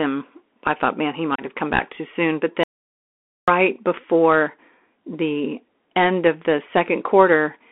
him. I thought, man, he might have come back too soon. But then, right before the end of the second quarter,